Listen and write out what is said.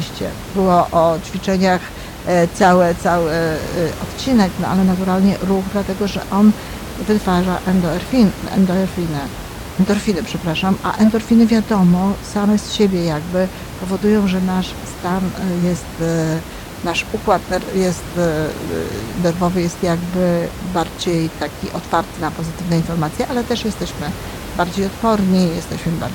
oczywiście było o ćwiczeniach e, cały, cały e, odcinek, no ale naturalnie ruch, dlatego że on wytwarza endorfin, endorfiny endorfiny, przepraszam, a endorfiny wiadomo, same z siebie jakby powodują, że nasz stan e, jest, e, nasz układ jest e, nerwowy jest jakby bardziej taki otwarty na pozytywne informacje, ale też jesteśmy bardziej odporni, jesteśmy bardziej